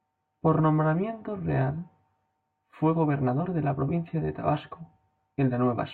Por nombramiento real fue gobernador de la provincia de Tabasco en la Nueva